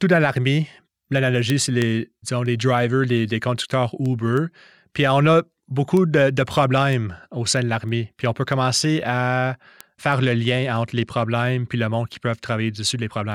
dans l'armée, l'analogie, c'est les, disons, les drivers, les, conducteurs Uber. Puis on a beaucoup de, problèmes au sein de l'armée. Puis on peut commencer à faire le lien entre les problèmes puis le monde qui peuvent travailler dessus les problèmes.